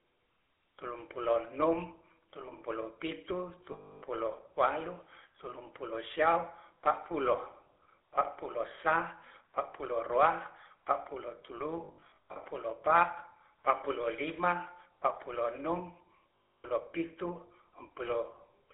tulumpulo num, tulumpulo pitu, tulumpulo walu, tulumpulo siau, papulo, papilo sa, papulo roa, papulo telu, papulo pa, papulo lima, papulo num. papulo pitu, papulo